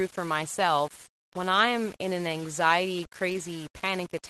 for myself, when I am in an anxiety, crazy panic